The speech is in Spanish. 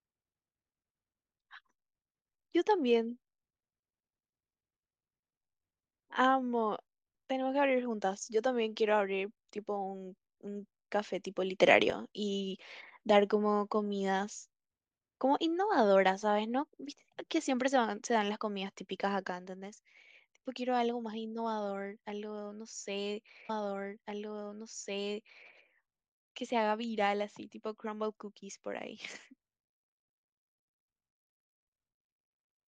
Yo también amo, tenemos que abrir juntas, yo también quiero abrir tipo un, un café tipo literario y dar como comidas. Como innovadoras, ¿sabes? ¿No? ¿Viste que siempre se van- se dan las comidas típicas acá, ¿entendés? Tipo, quiero algo más innovador, algo, no sé, que se haga viral así, tipo crumble cookies por ahí.